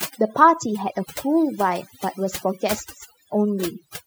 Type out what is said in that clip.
the party had a cool vibe but was for guests only